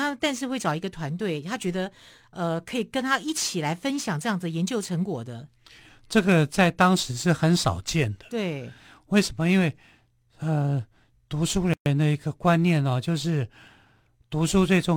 他但是会找一个团队，他觉得呃可以跟他一起来分享这样的研究成果的。这个在当时是很少见的，对。为什么？因为呃，读书人的一个观念哦，就是读书最重